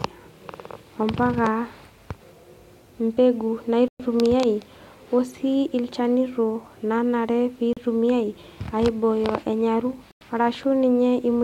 mpaka embegu naitumiai osii ilchanito nanare pee eitumiai aibooyo enyaru arashu ninye